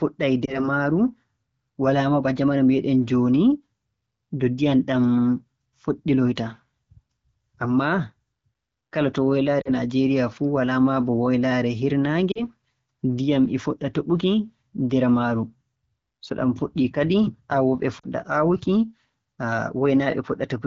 fuɗɗay nder maaru. Walaa maa ba jamanu meeɗen jooni ndu ndiyam ɗam fuɗɗilowtaa. Ammaa kala to woylaare Naajeeriya fuu, walaa maa ba woylaare hiirnaange, ndiyam e fuɗɗa toɓuki nder maaru. So ɗam fuɗɗii kadi, aawooɓe puɗɗa aawuki, waynaaɓe puɗɗa